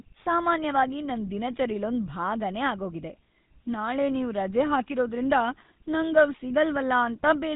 ಸಾಮಾನ್ಯವಾಗಿ ನನ್‌ ದಿನಚರಿಲೊಂದ್‌ ಭಾಗನೇ ಆಗೋಗಿದೆ. ನಾಳೆ ನೀವ್‌ ರಜೆ ಹಾಕಿರೋದ್ರಿಂದ ನಂಗ್‌ ಅವ್ ಸಿಗಲ್ವಲ ಅಂತ